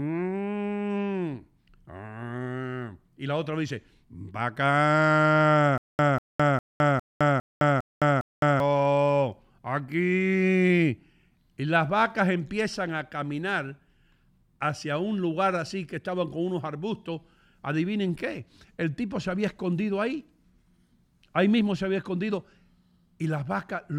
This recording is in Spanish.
Mm. y la otra dice, vaca, corrió, aquí. Y las vacas empiezan a caminar hacia un lugar así que estaban con unos arbustos. Adivinen qué, el tipo se había escondido ahí. Ahí mismo se había escondido y las vacas